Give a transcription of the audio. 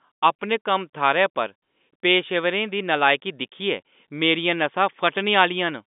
अपने कम्म-थाह्‌रै पर पेशेवरें दी नलायकी दिक्खियै मेरियां नसां फटने आह्‌लियां न।